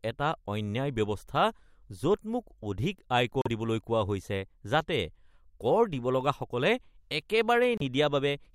এটা অন্যায় ব্যৱস্থা য'ত মোক অধিক আয়কৰ দিবলৈ কোৱা হৈছে যাতে কৰ দিব লগাসকলে একেবাৰেই নিদিয়া বাবে